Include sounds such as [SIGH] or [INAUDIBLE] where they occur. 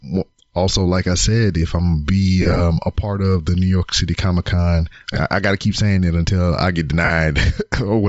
also like I said, if I'm be um, a part of the New York City Comic Con, I, I gotta keep saying it until I get denied [LAUGHS] or